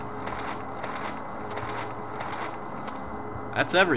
That's